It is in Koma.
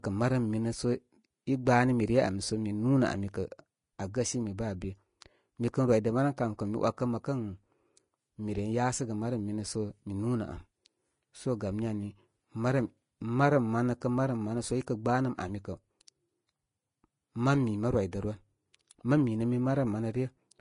kə marəm minəsə i gbanimi ryə ami sə mi nunə ami kə aa gəsimi bə aa be. Mikən rwidə marəm kam kə mi wakə mə kən mi ren yasəgə marəm minə səm núnə am. So gam ni ani marəm marəm man kə ma rəm manə sə ikə gbanəm ami kə, má mi mə rwidə rwan. Mə minə min marəm manə ryə.